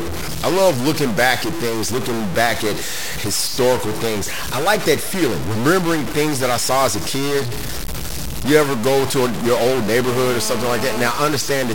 I love looking back at things, looking back at historical things. I like that feeling, remembering things that I saw as a kid you ever go to your old neighborhood or something like that? Now, understand that